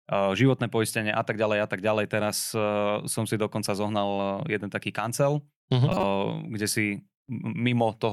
eh, životné poistenie a tak ďalej a tak ďalej. Teraz som si dokonca zohnal jeden taký kancel, uh-huh. kde si mimo toho